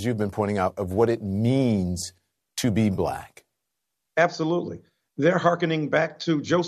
you've been pointing out, of what it means to be black. Absolutely. They're hearkening back to Joseph